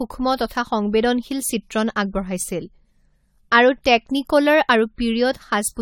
সূক্ষ্ম তথা সংবেদনশীল চিত্ৰণ আগবঢ়াইছিল আৰু টেকনিক'লাৰ আৰু পিৰিয়ড সাজ